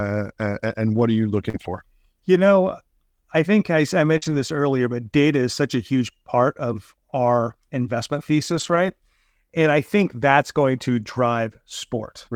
and what are you looking for? You know, I think I, I mentioned this earlier, but data is such a huge part of our investment thesis, right? and I think that's going to drive sport.